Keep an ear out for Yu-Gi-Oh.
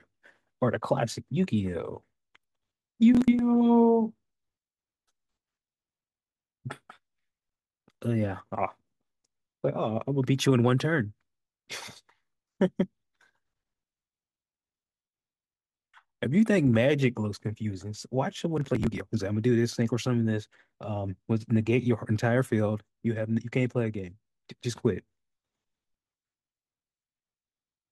or the classic Yu-Gi-Oh? Yu-Gi-Oh! Oh yeah. Oh, like, oh, I'm gonna beat you in one turn. If you think Magic looks confusing, s- watch someone play Yu-Gi-Oh! Because I'm gonna do this, thing or something. This um, was negate your entire field. You have you can't play a game. J- Just quit.